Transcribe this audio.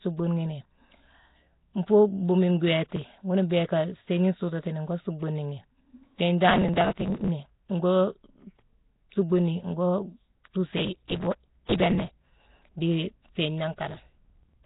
nsuuckbu ghi ni, nfuu bhuumi ngwééti. Ghuna mbhiika séégna nsuusati nini ngoo suuckbuni ghi. Séégne dan nii ndaackati ghi, ngoo suuckbu ghi, ngo suusé iboole- ibéé néye dii séégne nangh kanane.